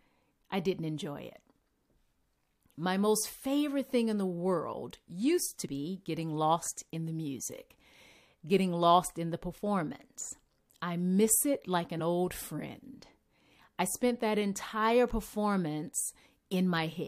I didn't enjoy it. My most favorite thing in the world used to be getting lost in the music, getting lost in the performance. I miss it like an old friend. I spent that entire performance in my